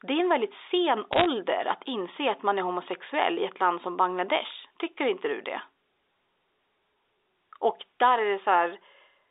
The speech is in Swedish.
Det är en väldigt sen ålder att inse att man är homosexuell i ett land som Bangladesh. Tycker inte du det? Och där är det så här,